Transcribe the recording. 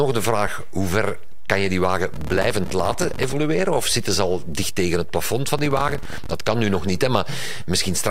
nog de vraag hoe ver kan je die wagen blijvend laten evolueren? Of zitten ze al dicht tegen het plafond van die wagen? Dat kan nu nog niet, hè, maar misschien